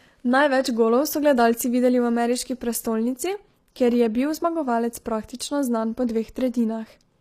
Največ golov so gledalci videli v ameriški prestolnici, kjer je bil zmagovalec praktično znan po dveh tretjinah.